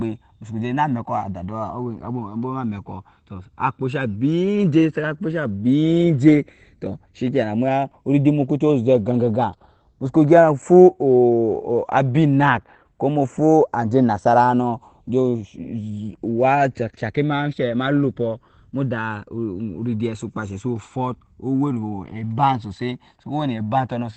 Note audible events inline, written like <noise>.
musuku jɛ mamɛkɔɔ adadɔɔrɔɔ <hesitation> awɛi na. mɛkɔɔ tɔɔ akpɔsha biɛjɛ saka kpɔsha biɛjɛ tɔɔ shikaina muya orudi mu kucu zɛ ggɔ ggɔggɔɔ musu gɛp fu abi enak kɔɔ mu fu ajɛ nasara nɔɔ jɛ <hesitation> wak shankɛ ma shɛi ma lumpɔɔ muda <hesitation> ridai su kposha su fɔɔt owɛi na eban sɔɔ sɔɔ suku wɛi nu ebentɔɔ